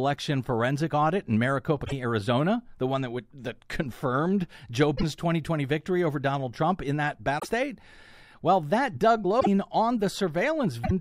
election forensic audit in Maricopa Arizona, the one that, would, that confirmed Joe Biden's 2020 victory over Donald Trump in that state. Well, that Doug seen on the surveillance into